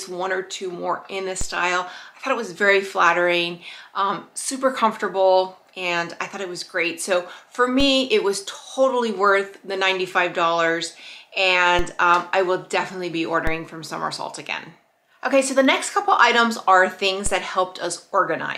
one or two more in this style. I thought it was very flattering, um, super comfortable, and I thought it was great. So for me, it was totally worth the $95 and um, I will definitely be ordering from Summersalt again. Okay, so the next couple items are things that helped us organize.